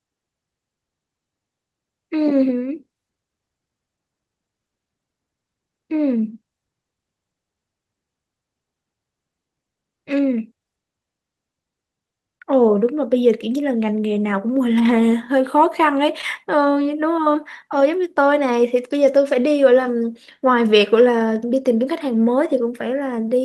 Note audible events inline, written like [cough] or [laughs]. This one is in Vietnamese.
Ừ. Ừ. Ừ. Ồ đúng rồi bây giờ kiểu như là ngành nghề nào cũng gọi là [laughs] hơi khó khăn ấy ờ, đúng không ờ giống như tôi này thì bây giờ tôi phải đi gọi là ngoài việc gọi là đi tìm kiếm khách hàng mới thì cũng phải là đi